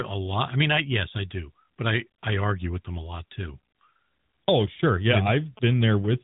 a lot. I mean, I yes, I do, but I I argue with them a lot too. Oh sure, yeah, and, I've been there with